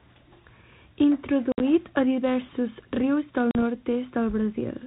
Introduït a diversos rius del nord-est del Brasil.